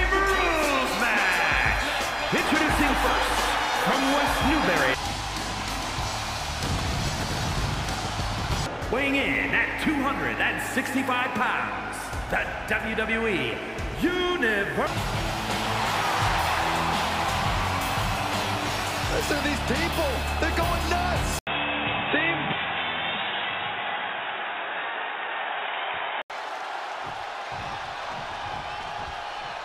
Rules Match! Introducing first, from West Newbury. Weighing in at 265 pounds, the WWE Universe... Listen to these people. They're going nuts. Team